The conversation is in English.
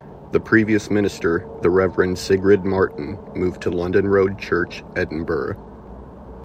The previous minister, the Reverend Sigrid Marten, moved to London Road Church, Edinburgh.